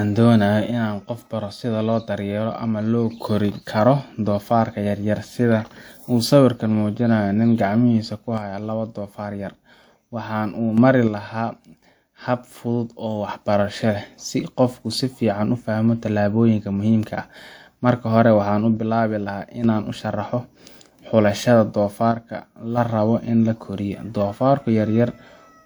an donayo in an baro qof sitha lo daryeelayo ama lo korin karo dofarka yar yar sitha wuxuu sawirkan mijinayaa nin lawadisa ganacan kuhayo lawa dofar oo yar yar, waxan u mari laha hab fudud, dofarku yar yar